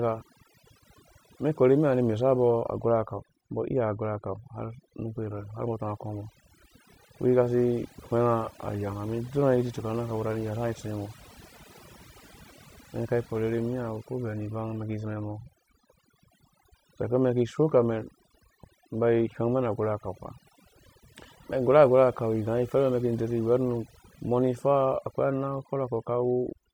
dzeka mɛn korhe nimiha ni mesuwe abɔ kasi hweng mbo agwerha kau har nu num kpu irhirhe har mbɔ tɔng aba kɔmbɔ wurhuwi ka si hwenga aynago mɛn dzurh nga zi tsuke na nang aka ghorha ni yesa nga tsuwe mɔ men ki zi mɛn mɔ tseku mɛn kishoo kamen ba hweng mɛn agberha kau mɛn ba igwerha gwerha kau ighenga yerh mɛn mɛn ki dze zi hwerh num mɔ ni faa akwei anang akɔrhikɔ kawu